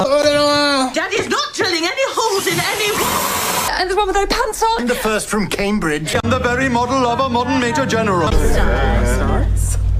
oh, Daddy's not drilling any holes in any. And the one with no pants on. And the first from Cambridge. I'm the very model of a modern major general. Star, star.